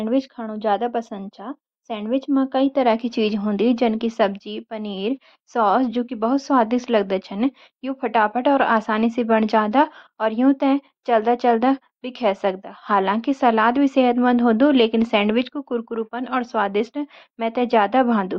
सैंडविच खानु जादा पसंद छा। सैंडविच मा काई तरह की चीज होंदी जन की सब्जी पनीर सॉस जू की बहुत स्वादिस्ट लगदा छन। यू फटाफट और आसान सी बानी जादा और यू ते चलदा फिरदा भी खे सकदा। हलंकी सलाद भी सेहतमंद होंडु लेकिन सैंडविच कू कुरकुरु पन्न और स्वाद मेटे जादा भांडू।